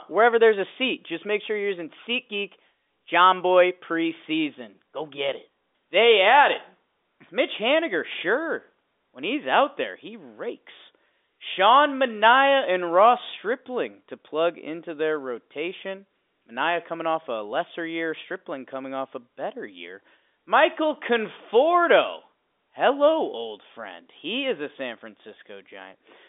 wherever there's a seat. Just make sure you're using SeatGeek JOMBOY preseason. Go get it. They added Mitch Haniger, sure. When he's out there, he rakes. Sean Manaea and Ross Stripling to plug into their rotation. Manaea coming off a lesser year, Stripling coming off a better year. Michael Conforto. Hello, old friend. He is a San Francisco Giant.